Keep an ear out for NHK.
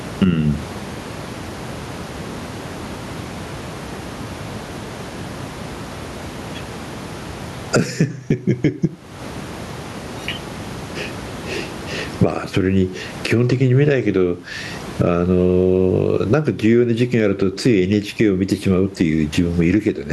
うん。まあ、それに基本的に見ないけど、あのーなんか重要な事件あるとつい NHK を見てしまうっていう自分もいるけどね。